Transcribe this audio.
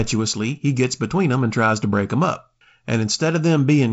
impetuously he gets between them and tries to break 'em up. And instead of them being